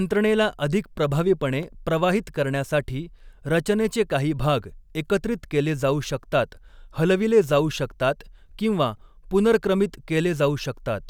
यंत्रणेला अधिक प्रभावीपणे प्रवाहित करण्यासाठी रचनेचे काही भाग एकत्रित केले जाऊ शकतात, हलविले जाऊ शकतात किंवा पुनर्क्रमित केले जाऊ शकतात.